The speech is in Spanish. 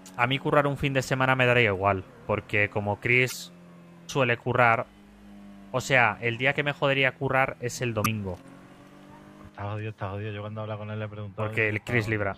A mí currar un fin de semana me daría igual, porque como Chris suele currar, o sea, el día que me jodería currar es el domingo. Está jodido, está jodido. Yo cuando habla con él le he preguntado... Porque el Chris libra.